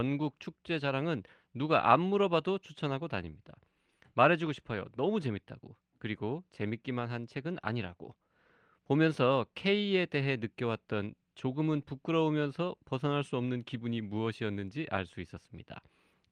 전국 축제 자랑은 누가 안 물어봐도 추천하고 다닙니다. 말해주고 싶어요. 너무 재밌다고. 그리고 재밌기만 한 책은 아니라고. 보면서 K에 대해 느껴왔던 조금은 부끄러우면서 벗어날 수 없는 기분이 무엇이었는지 알 수 있었습니다.